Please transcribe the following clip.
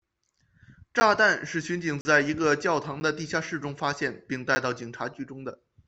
炸弹是巡警在一个教堂的地下室中发现并带到警察局中的。